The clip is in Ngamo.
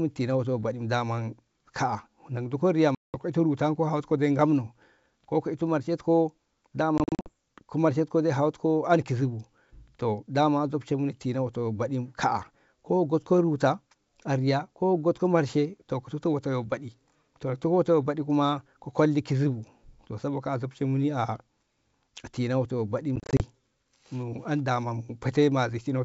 wo'oto yo baɗi daman kaa'a na na nduko riya ma hawatko wo'ate dai gamno ko ka itu marshenko daman ka marshenko hawot ko dai an kizi bu to dama a zubte muni so tishe wo'oto so baɗi k a'a ko ka gotko ruta a riya ko ka gotko marshe to ka tuko wo'oto yo baɗi to na ka tuko wo'oto yo baɗi kuma ka koldi kuzum bu to sabo kaa'a a zub muni so tishe wo'oto so baɗi si mu an daman mu fate ki baɗi mu